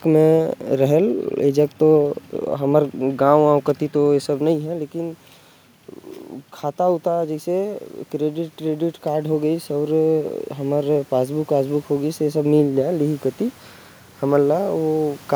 तो नही हवे। लेकिन ग्रामीण मन के भी बैंक म